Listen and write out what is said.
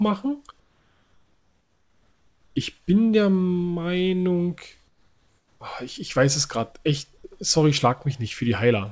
hochmachen. Ich bin der Meinung, ah, ich, ich weiß es gerade echt, sorry, schlag mich nicht für die Heiler,